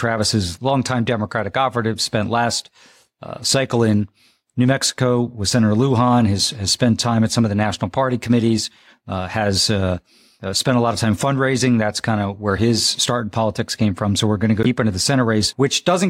Travis is longtime Democratic operative, spent last uh, cycle in New Mexico with Senator Lujan, has, has spent time at some of the national party committees, uh, has uh, uh, spent a lot of time fundraising. That's kind of where his start in politics came from. So we're going to go deep into the Senate race, which doesn't